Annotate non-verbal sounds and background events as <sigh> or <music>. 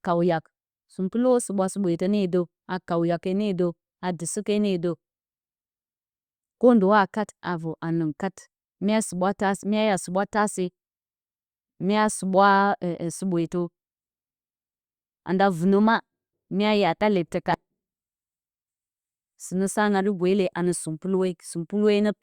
kawyak, sunpuluwǝ suɓwa suɓweetǝ ne dǝ. A kawyake ne dǝ, a dɨksɨke ne dǝ. kon ndo a kat, a vor angɨn kat mya suɓwa <unintelligible> ya <unintelligible> suɓwa. <hesitation> mya suɓwa suɓweetǝ. Anda vɨnǝ ma mya <unintelligible> ɗa lyentǝ kan. Sɨnǝ sa na dɨ bweele a nǝ sunpuluwe. Sunpuluwe nǝ